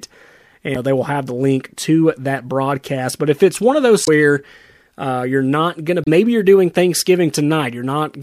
and uh, they will have the link to that broadcast. But if it's one of those where uh, you're not going to maybe you're doing Thanksgiving tonight. You're not